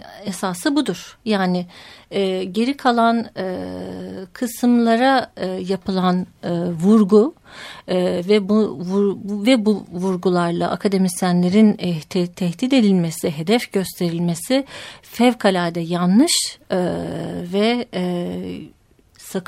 esası budur. Yani e, geri kalan e, kısımlara e, yapılan e, vurgu e, ve bu vur, ve bu vurgularla akademisyenlerin e, te, tehdit edilmesi, hedef gösterilmesi fevkalade yanlış e, ve e,